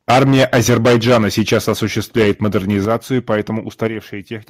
Армия Азербайджана сейчас осуществляет модернизацию, поэтому устаревшая техника,